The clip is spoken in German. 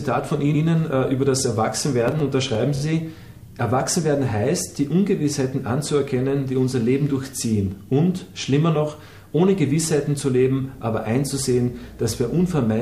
Zitat von Ihnen äh, über das Erwachsenwerden. Und da schreiben Sie, Erwachsen werden heißt, die Ungewissheiten anzuerkennen, die unser Leben durchziehen und, schlimmer noch, ohne Gewissheiten zu leben, aber einzusehen, dass wir unvermeidlich